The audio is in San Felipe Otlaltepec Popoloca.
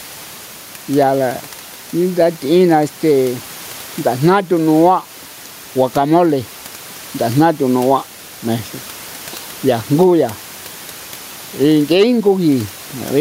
ya la nda th'ina este ndajna thunua' guacamole ndajna thunua' mesa yaa njgu yaa nk'e inguji a ver